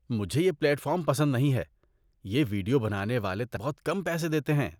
مجھے یہ platform پسند نہیں ہے۔ یہ ویڈیو بنانے والے بہت کم پیسے دیتے ہیں۔